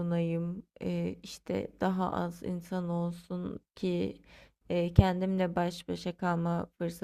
bulunayım, eee, işte daha az insan olsun ki eee, kendimle baş başa kalma fırsatım